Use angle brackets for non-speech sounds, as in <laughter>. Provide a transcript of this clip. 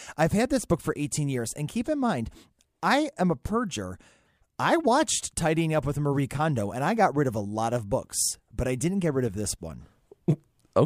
I've had this book for 18 years, and keep in mind, I am a purger. I watched Tidying Up with Marie Kondo, and I got rid of a lot of books, but I didn't get rid of this one. <laughs>